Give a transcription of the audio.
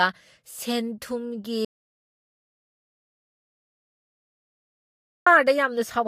ꯁꯦꯟꯊꯨꯝꯒꯤ ꯁꯔꯀꯥꯔꯗ ꯌꯥꯝꯅ